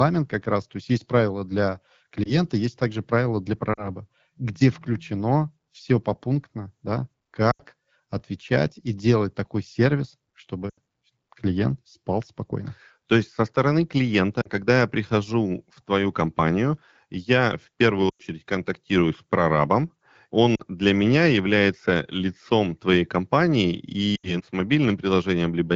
регламент как раз, то есть есть правила для клиента, есть также правила для прораба, где включено все попунктно, да, как отвечать и делать такой сервис, чтобы клиент спал спокойно. То есть со стороны клиента, когда я прихожу в твою компанию, я в первую очередь контактирую с прорабом, он для меня является лицом твоей компании, и с мобильным приложением либо